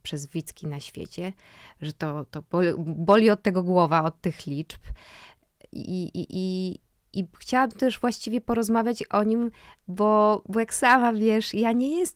przez widzki na świecie, że to, to boli, boli od tego głowa, od tych liczb. I, i, i i chciałabym też właściwie porozmawiać o nim, bo, bo jak sama wiesz, ja nie jestem